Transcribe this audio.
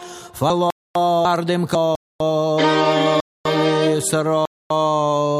far dem klare sorrow.